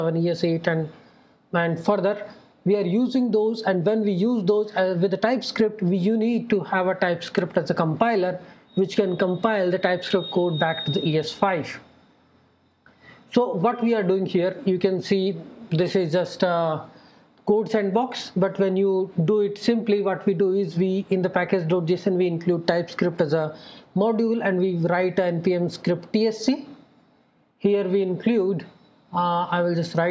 ES8, and and further we are using those and when we use those uh, with the TypeScript we you need to have a TypeScript as a compiler which can compile the TypeScript code back to the ES5 so what we are doing here you can see this is just a code sandbox but when you do it simply what we do is we in the package.json we include typescript as a module and we write a npm script tsc here we include uh, I will just write